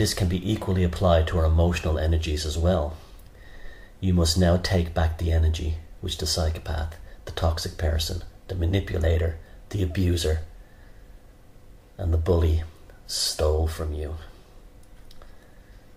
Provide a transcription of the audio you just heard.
this can be equally applied to our emotional energies as well. You must now take back the energy which the psychopath, the toxic person, the manipulator, the abuser, and the bully stole from you.